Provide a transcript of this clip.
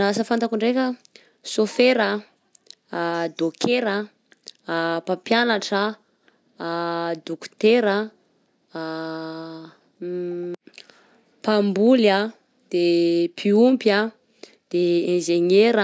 asa fantako ndraiky: sôfera, dôkera, mpampianatra, dokotera, mpamboly a, de mpiompy a, de inzenera,